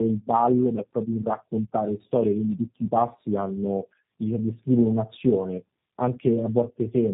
il ballo, ma è proprio un raccontare storie, quindi tutti i passi hanno dice- descrivono un'azione, anche a volte